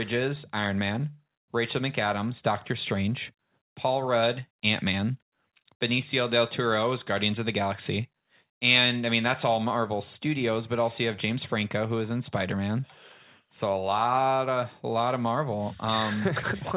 Bridges, Iron Man, Rachel McAdams, Doctor Strange, Paul Rudd, Ant Man, Benicio del Toro is Guardians of the Galaxy. And I mean, that's all Marvel Studios, but also you have James Franco, who is in Spider Man. So a lot of a lot of Marvel. Um,